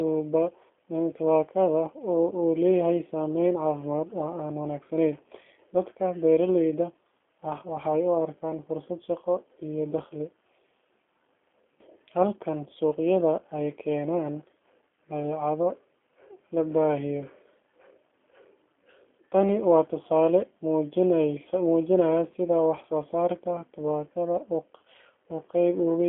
tubaakada uu leeyahay saameyn caafimaad oo aan wanaagsanayn. Dadka beeraleyda ah waxay u arkaan fursad shaqo iyo dakhli, halka suuqyada ay keenaan badeeco la baahiyo. Tani waa tusaale muujinaya sida wax-soosaarka tubaakada uu qeyb uga